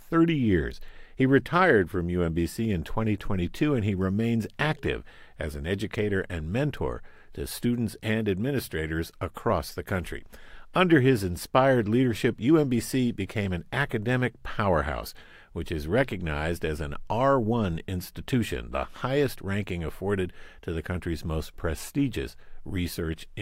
30 years. He retired from UMBC in 2022 and he remains active as an educator and mentor to students and administrators across the country. Under his inspired leadership, UMBC became an academic powerhouse which is recognized as an R1 institution, the highest ranking afforded to the country's most prestigious research